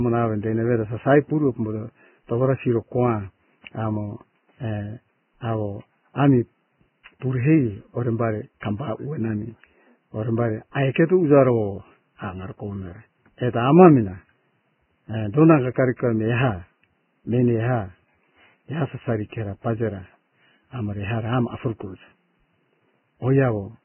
nao denoe vedo sasai puru umbuto togora siro koa amo err awo ami pure hai orembare kambau uenami orembari ai keto uja ro angaro kovu mere eto ama mina err dona naga kakarika meha mene eha eha sasari kera pazera amore eha amo afuru kuza oi awo